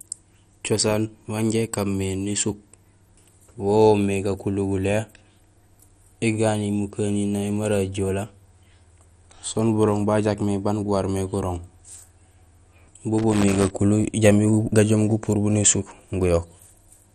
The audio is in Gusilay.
Cosaan wan inja ékaan mé nésuk; wo woomé gakulu gulé; éganil mukanineey mara ajoolee, soon burooŋ bajak mé baan guwar mé gurooŋbo boomé gakulu jambi gajoom gupuur bu nésuk guyook